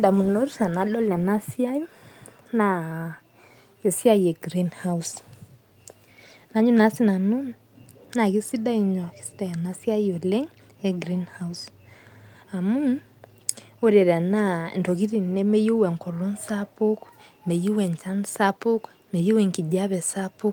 idamunot enadol enaa siai naa esiai ee green house. Ajo sii nanu na kisidai inyoo? Isidai ena siai ee greenhouse. Amu ore tenaa intokitin nemeyeu enkolong' sapuk meyeu enchan sapuk, meyeu enkijape sapuk